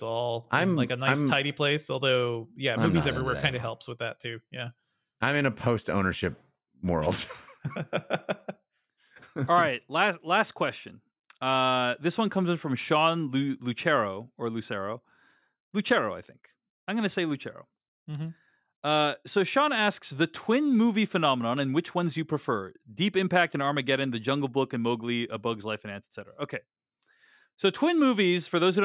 all I'm, like a nice I'm, tidy place. Although, yeah, movies everywhere kind of helps with that too. Yeah, I'm in a post ownership world. all right, last last question. Uh, this one comes in from Sean Lu- Lucero or Lucero, Lucero, I think. I'm going to say Lucero. Mm-hmm. Uh, so Sean asks the twin movie phenomenon and which ones you prefer: Deep Impact and Armageddon, The Jungle Book and Mowgli, A Bug's Life and Ants, etc. Okay, so twin movies. For those who